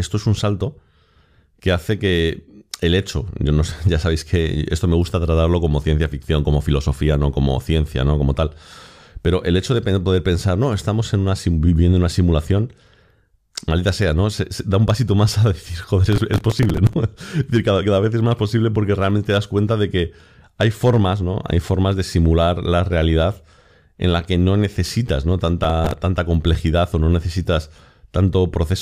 esto es un salto que hace que el hecho, yo no, ya sabéis que esto me gusta tratarlo como ciencia ficción, como filosofía, no como ciencia, no como tal. Pero el hecho de poder pensar, no, estamos en una viviendo una simulación, maldita sea, ¿no? da un pasito más a decir, joder, es, posible, ¿no? decir, cada, cada, vez es más posible porque realmente te das cuenta de que hay formas, ¿no? Hay formas de simular la realidad en la que no necesitas, ¿no? Tanta, tanta complejidad o no necesitas tanto proceso